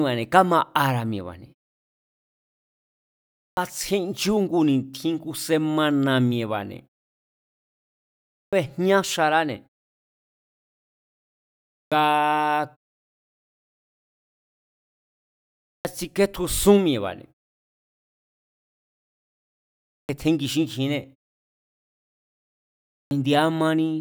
káma'ara̱ mi̱e̱ba̱ne̱, kábatsjenchú ngu ni̱tjin ngu semana̱ mi̱e̱ba̱ne̱, kábejñá xaráne̱ nga nchatsiketjusún mi̱e̱ba̱ne̱, kafetjéngi xínkjinee̱, ndi ámání